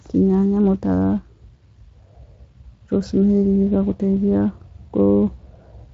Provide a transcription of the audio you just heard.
kinya nyamũ ta rosemary ĩgagũteithia kũhingũra